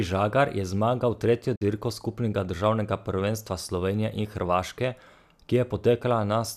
Žagar je zmagal tretjo dirko skupnega državnega prvenstva Slovenije in Hrvaške, ki je potekala na